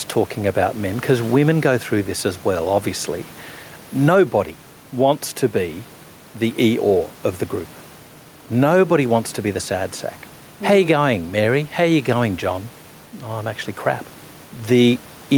talking about men because women go through this as well, obviously. Nobody wants to be the Eeyore of the group. Nobody wants to be the sad sack. Mm. How you mm. going, Mary? How you going, John? Oh, I'm actually crap. The